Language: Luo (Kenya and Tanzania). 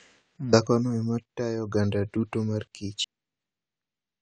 Dhakono ema tayo oganda duto mar kich